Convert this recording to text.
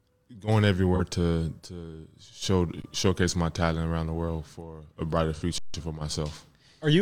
going everywhere to to show showcase my talent around the world for a brighter future for myself. Are you